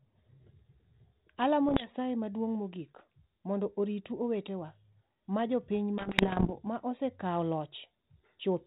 Alamo Nyasaye Maduong’ Mogik mondo oritu owetewa ma jo piny ma milambo ma osekawo loch chuth